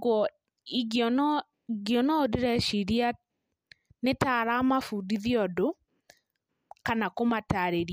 Koguo ingĩona ũũ ndĩreciria nĩtaramabundithia ũndũ kana kũmatarĩria